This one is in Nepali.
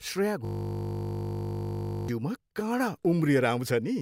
श्रेया जिउमा काँडा उम्रिएर आउँछ नि।